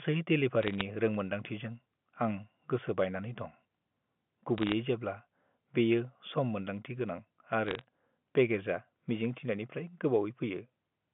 गासै देलिभारिनि रोंमोनदांथिजों आं गोसो बायनानै दं, गुबैयै जेब्ला बेयो सम-मोनदांथि गोनां आरो पेकेजआ मिजिंथिनायनिफ्राय गोबावै फैयो।